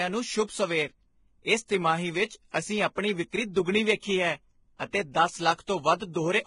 ਨੂੰ, ਸ਼ੁਭ ਸਵੇਰ ਇਸ ਤਿਮਾਹੀ ਵਿੱਚ ਅਸੀਂ ਆਪਣੀ ਵਿਕਰੀ ਦੁੱਗਣੀ ਵੇਖੀ ਹੈ ਅਤੇ ਦਸ ਲੱਖ ਤੋਂ ਵੱਧ ਦੂਹਰੇ